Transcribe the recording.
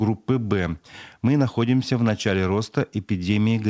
группы Б. Мы находимся в начале роста эпидемии